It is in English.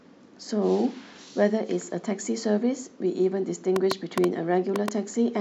so whether it's a taxi service we even distinguish between a regular taxi